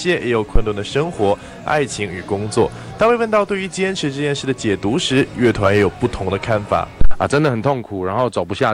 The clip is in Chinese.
血也有困顿的生活、爱情与工作。当被问到对于坚持这件事的解读时，乐团也有不同的看法。啊，真的很痛苦，然后走不下